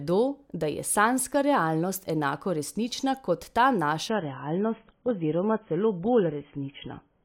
vedo, da je sanjska realnost enako resnična kot ta naša realnost oziroma celo bolj resnična.